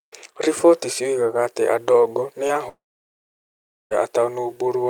Riboti cioigaga atĩ Adongo nĩ ahũrire atanaũmbũrwo